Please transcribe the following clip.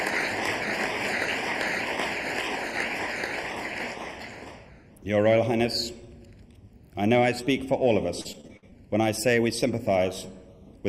Your Royal Highness, I know I speak for all of us when I say we sympathise with